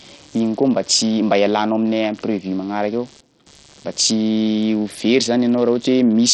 igny koa mba tsy mba ialanao amin'ny imprévu magnaraky eo mba tsy ho very zany anao raha ohatry hoe misy